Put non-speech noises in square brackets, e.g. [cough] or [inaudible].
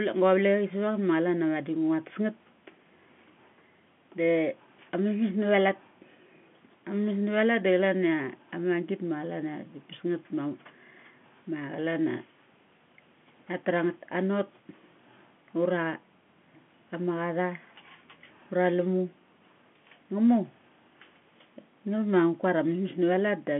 plek gua vlek achi sava ngeth ma chalan a radi ngna tesngth. De amesmes na va lat. Amm mesmes navalat da calan ia amagit ma chalania pes ngth ma ma clana a tha tra ngeth anot ura. ama acata ura alumu ngu mor. [noise] Nga ma ngn kar ia am mesmes ma va lat da